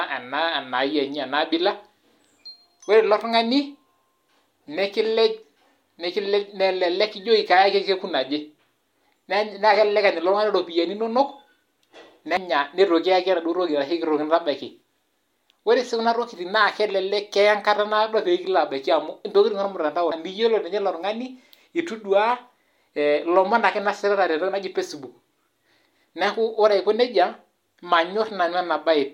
nayiaji enabila ore elo tung'ani nikilej kelelek kijoki kayaki orkekun oje elelek Enya ilo tung'ani iropiani inonok nenya neitu kiyaki enaduo toki arashu eitu kintabaiki ore si kunatokitin naa kelelek eya enkata nadoo pekibaiki amu ntokitin naa ormutandao miyiolo ninye ilo tung'ani eituu eduaa elomon ake enositata tentoki naaji Facebook neeku ore eku nejia manyor nanu ena bae